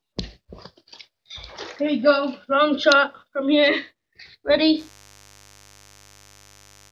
Here we go. Long shot from here. Ready?